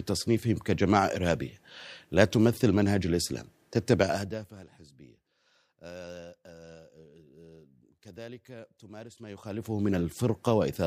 بتصنيفهم كجماعة إرهابية لا تمثل منهج الإسلام تتبع أهدافها الحزبية آه، آه، كذلك تمارس ما يخالفه من الفرقة وإثارة